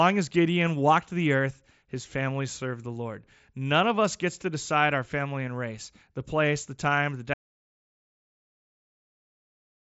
long as Gideon walked the earth, his family served the Lord. None of us gets to decide our family and race, the place, the time, the decade,